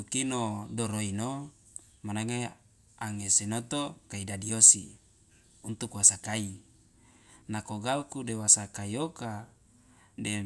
utukino doro ino manege ange sinoto kai dadi osi untuk wo sakai nako gauku de wo sakai oka de